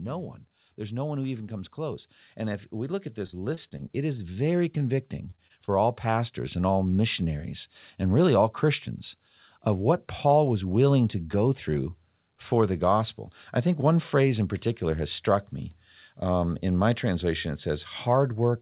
No mm-hmm. one. There's no one who even comes close. And if we look at this listing, it is very convicting for all pastors and all missionaries and really all Christians of what Paul was willing to go through for the gospel. I think one phrase in particular has struck me. Um, in my translation, it says, hard work,